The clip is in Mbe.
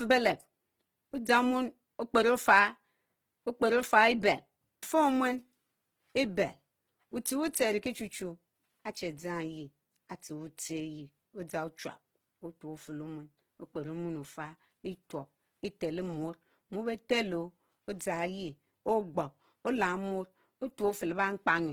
ofiehbeleb, Odzang Omuén Okpero-ofarr, Okperofarh E'bel, Ofairr omuen E'bel wu̇tche-wutche ariki chu̇ chu̇ áhh chéh dzang E'yeih arẽ-tchewutche Eyie Odzang O'chuáb otuorr ofeleomuen Okperr omuen ofarrh E'tuób E'teló-mu̇orr, muorr beh telo odzáng Eyie Ógbób Olam-muorr Oturr le-beeh mkpamyu̇err,